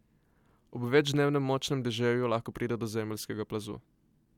Ob večdnevnem močnem deževju lahko pride do zemeljskega plazu.